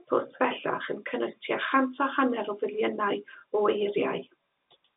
corpws bellach yn cynnwys tua chant a hanner o filiynau o eiriau.